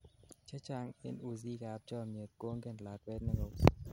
chechang en uusik ab chomyet kongen lakwet nekaus